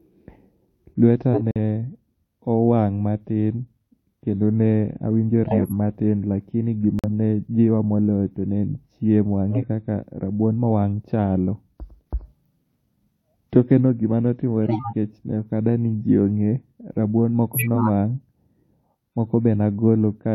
Lweta ne owang' matin kendo ne awinjo rem matin lakini gima ne jiwa moloyo to ne en chiemo, ang'e kaka rabuon mowang' chalo. Tokeno gima notimore nikech ne ok adwa ni ji ong'e, rabuon moko nowang', moko bed nagolo ka